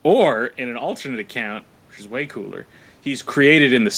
or in an alternate account, which is way cooler, he's created in the